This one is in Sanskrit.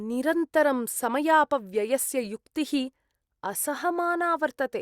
निरन्तरं समयापव्ययस्य युक्तिः असहमाना वर्तते।